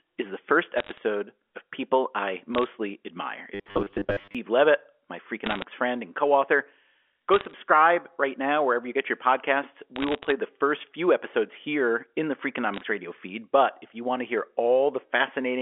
is the first episode of People I Mostly Admire. It's hosted by Steve Levitt, my Freakonomics friend and co author. Go subscribe right now, wherever you get your podcasts. We will play the first few episodes here in the Freakonomics radio feed. But if you want to hear all the fascinating